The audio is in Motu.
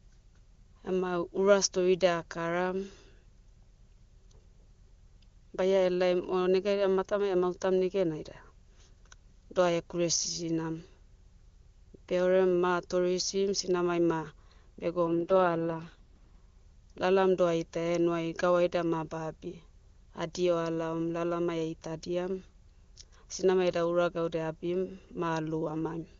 Ema, ura storidia akaram. Baia helaim, o negaidia matamai amautam negenai da, doh ahekure sisinam. Beorem ma atoreisim sinamai ma, begoum doh ala, lalam doh aita henuai gau haida ma ba abi. Adiho alaom lalamai aitadiam. Sinamai eda ura gaude abim, ma alou amaim.